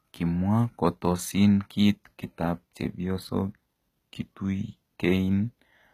Kimua kotosin kit kitap chepyosok kituikein